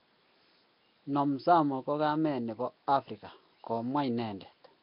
Nomzamo ko kamet nepo africa. Komwa inendet.